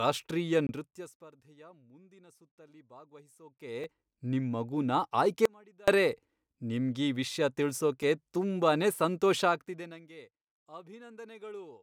ರಾಷ್ಟ್ರೀಯ ನೃತ್ಯ ಸ್ಪರ್ಧೆಯ ಮುಂದಿನ್ ಸುತ್ತಲ್ಲಿ ಭಾಗ್ವಹಿಸೋಕ್ಕೆ ನಿಮ್ ಮಗುನ ಆಯ್ಕೆ ಮಾಡಿದ್ದಾರೆ! ನಿಮ್ಗೀ ವಿಷ್ಯ ತಿಳ್ಸೋಕೆ ತುಂಬಾನೇ ಸಂತೋಷ ಆಗ್ತಿದೆ ನಂಗೆ, ಅಭಿನಂದನೆಗಳು!